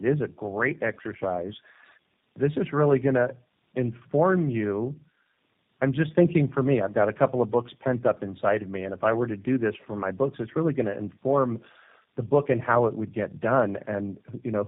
is a great exercise. This is really going to inform you. I'm just thinking for me, I've got a couple of books pent up inside of me. And if I were to do this for my books, it's really going to inform the book and how it would get done and you know